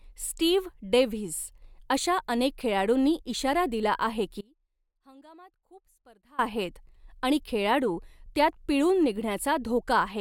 Steve Davis अशा अनेक खेळाडूंनी इशारा दिला आहे की, आहेत आणि खेळाडू त्यात पिळून निघण्याचा धोका आहे.